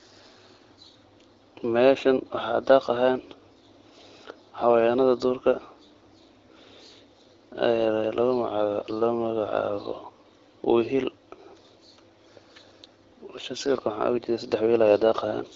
Meeshan waxa daqayan xayawanada durka oo lugumagacawo wayil, meshan sawirka waxa ogajeda sadex wayil aya daqayan